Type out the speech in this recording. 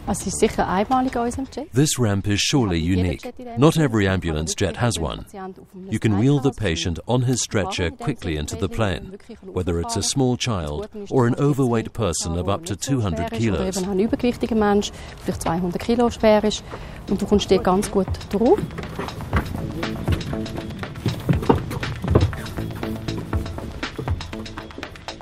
This ramp is surely unique. Not every ambulance jet has one. You can wheel the patient on his stretcher quickly into the plane, whether it's a small child or an overweight person of up to 200 kilos.